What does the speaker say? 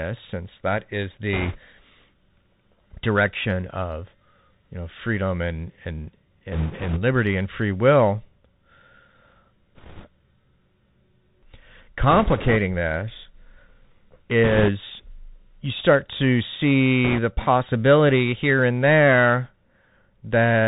this, since that is the direction of, you know, freedom and and and, and liberty and free will. Complicating this is you start to see the possibility here and there